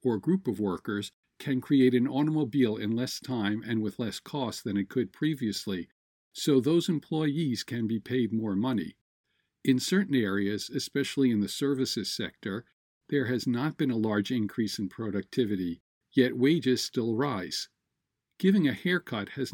or group of workers can create an automobile in less time and with less cost than it could previously, so those employees can be paid more money. In certain areas, especially in the services sector, there has not been a large increase in productivity, yet wages still rise. Giving a haircut has